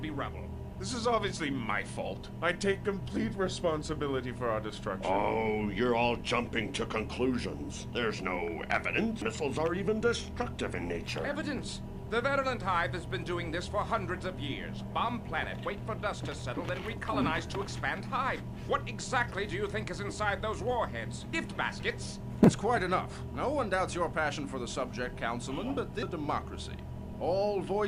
be rubble. This is obviously my fault. I take complete responsibility for our destruction. Oh, you're all jumping to conclusions. There's no evidence. missiles are even destructive in nature. Evidence? The Virulent Hive has been doing this for hundreds of years. Bomb planet, wait for dust to settle, then recolonize to expand hive. What exactly do you think is inside those warheads? Gift baskets? That's quite enough. No one doubts your passion for the subject, Councilman, but this a democracy. All voices